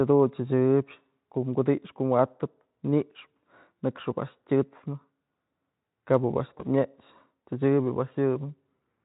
jedun t'sechëbyë kom kudix ko'o wa'atëp nixpë nëkxë ob a'x tyësnë y kap ob a'ax dun myëx t'sechëbyë ob a'ax yëbë.